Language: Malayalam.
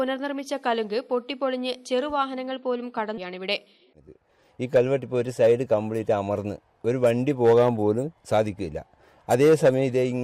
പുനർനിർമ്മിച്ച കലുങ്ക് പൊട്ടിപ്പൊളിഞ്ഞ് ചെറുവാഹനങ്ങൾ പോലും കടന്നുപോവാൻ ബുദ്ധിമുട്ടുകയാണിവിടെ ഈ കൽവെട്ട് ഒരു സൈഡ് കംപ്ലീറ്റ് അമർന്ന് ഒരു വണ്ടി പോകാൻ പോലും സാധിക്കില്ല അതേസമയം ഇത്